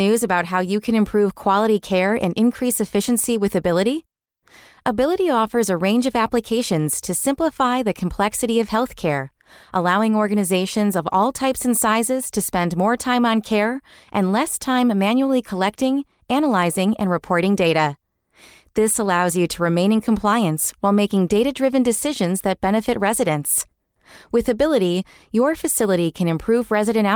news about how you can improve quality care and increase efficiency with Ability? Ability offers a range of applications to simplify the complexity of healthcare, allowing organizations of all types and sizes to spend more time on care and less time manually collecting, analyzing, and reporting data. This allows you to remain in compliance while making data driven decisions that benefit residents. With Ability, your facility can improve resident